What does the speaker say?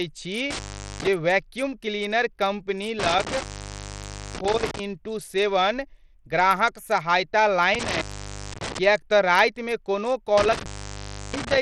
छी जे vacuum cleaner company into seven ग्राहक सहायता लाइन किएक तँ रातिमे कोनो